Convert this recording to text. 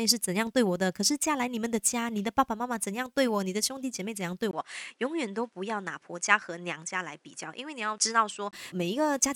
是怎样对我的，可是嫁来你们的家，你的爸爸妈妈怎样对我，你的兄弟姐妹怎样对我，永远都不要拿婆家和娘家来比较，因为你要知道说，每一个家